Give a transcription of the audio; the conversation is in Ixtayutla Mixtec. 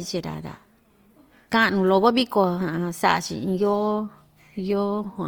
chii‑ra ta kaꞌnu loko viko saꞌa‑chi iin yoo yoo